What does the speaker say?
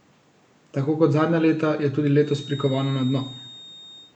Tako kot zadnja leta je tudi letos prikovana na dno.